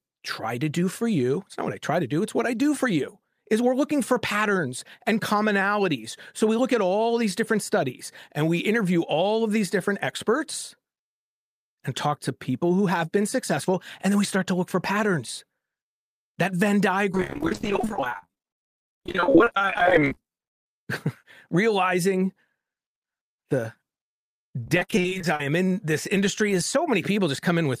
try to do for you, it's not what I try to do, it's what I do for you, is we're looking for patterns and commonalities. So we look at all these different studies and we interview all of these different experts and talk to people who have been successful. And then we start to look for patterns. That Venn diagram, where's the overlap? You know, what I, I am realizing the decades I am in this industry is so many people just come in with